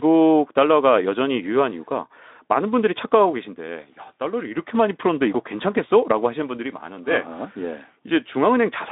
미국 달러가 여전히 유효한 이유가 많은 분들이 착각하고 계신데 야 달러를 이렇게 많이 풀었는데 이거 괜찮겠어?라고 하시는 분들이 많은데 아하, 예. 이제 중앙은행 자산을